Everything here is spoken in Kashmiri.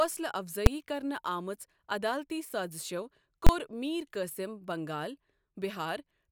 حوصلہٕ افزٲیی کرنہٕ آمژو عدالتی سأزشو کوٚر میر قاصم بنگال، بِہار